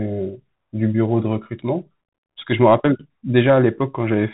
euh, du bureau de recrutement. Parce que je me rappelle déjà à l'époque, quand j'avais